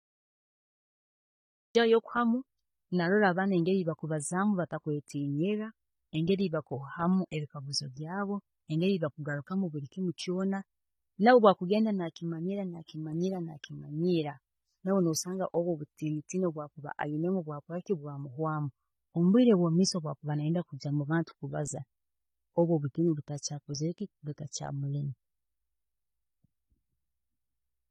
kurugamu, narola abaana engeri bakubazaamu batakwetiiniirra, narola engeri bakuhayo ebikaguzo byaabo, nawe obu akugernda nakimanyiirira, nakimanyiira nakimanyiira, nawe nosanga obu obutiinitiini obu akuba ayinabwo bwagenda nibukeeha, engeri akuhayo ebitekerezo, engeri akukaguzamu ebikaguzo, nawe obutiini tiini obu nibugenda nibumuhwaamu, omubwiire obwomumaiso obu akuba nayenda kugenda mubantu kubaza, obu obutiini tiini naija kwesanga bwamuhwaamu